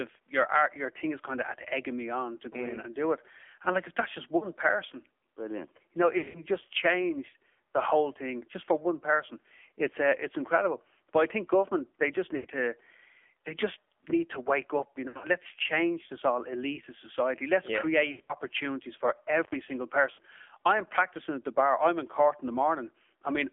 of your art, your thing is kind of at egging me on to go mm. in and do it, and like if that's just one person Brilliant. You know, if you can just change the whole thing just for one person, it's uh, it's incredible. But I think government they just need to they just need to wake up, you know, let's change this all elitist society. Let's yeah. create opportunities for every single person. I'm practicing at the bar, I'm in court in the morning. I mean,